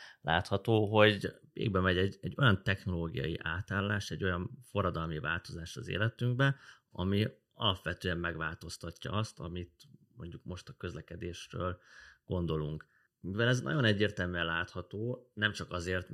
látható, hogy végbe megy egy, egy olyan technológiai átállás, egy olyan forradalmi változás az életünkbe, ami alapvetően megváltoztatja azt, amit mondjuk most a közlekedésről gondolunk. Mivel ez nagyon egyértelműen látható, nem csak azért,